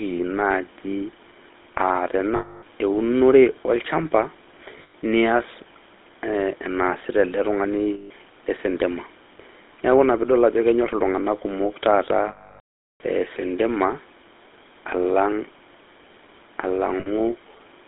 naji tenaa eunore olchamba, olchamba nias ee enaasita elde tungani te sentema . Niaku ina pidol ajo kenyor iltunganak kumok taata sentema alang , alangu